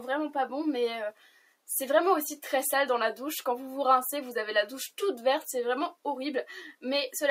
vraiment pas bon, mais c'est vraiment aussi très sale dans la douche. Quand vous vous rincez, vous avez la douche toute verte, c'est vraiment horrible. Mais cela